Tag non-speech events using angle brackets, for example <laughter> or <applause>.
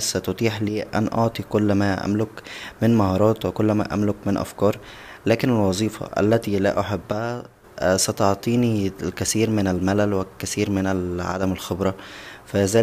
ستتيح لى ان اعطى كل ما املك من مهارات و كل ما املك من افكار لكن الوظيفه التى لا احبها ستعطينى الكثير من الملل و الكثير من <hesitation> عدم الخبره فلذلك